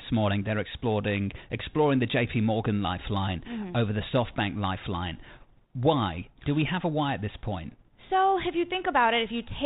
this morning, they're exploring exploring the J.P. Morgan lifeline mm-hmm. over the SoftBank lifeline. Why do we have a why at this point? So, if you think about it, if you